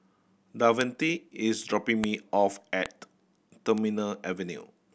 Davante is dropping me off at Terminal Avenue